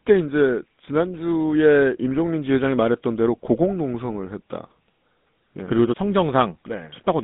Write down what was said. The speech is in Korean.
이때 이제 지난주에 임종민 지회장이 말했던 대로 고공농성을 했다. 예. 그리고 또 성정상 네. 춥다고